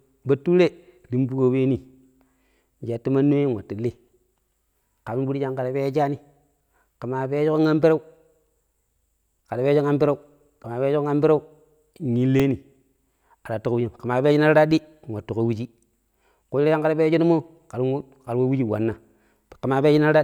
bature rimbo weeni nshattu mandi we nwattu li, kam fudi shi kera peeshaani ke maa peeshukon ambireu kera peejon ambireu ke maa peejuko ambiren n'illeeni ar wattu ƙa wem, ke maa peejukon raddi nwattu ka wuji kushira shi ke ta peejonmo kera wa wuji wanna kewan peejinan